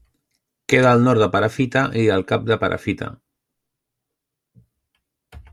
Queda al nord de Perafita i del Cap de Perafita.